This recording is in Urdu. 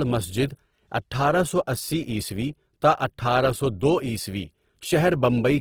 مسجد اٹھارہ سو اسی عیسوی تا اٹھارہ سو دو عیسوی شہر بمبئی